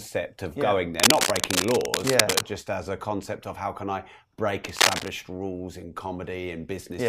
of yeah. going there, not breaking laws, yeah. but just as a concept of how can I break established rules in comedy and business,